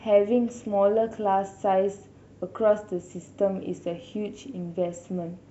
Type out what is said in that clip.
having smaller class sizes across the system is a huge investment